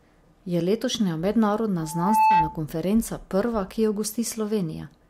Je letošnja mednarodna znanstvena konferenca prva, ki jo gosti Slovenija?